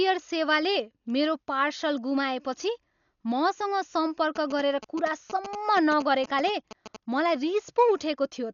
सेवाले मेरो पार्सल गुमाएपछि मसँग सम्पर्क गरेर कुरासम्म नगरेकाले मलाई रिस पो उठेको थियो त।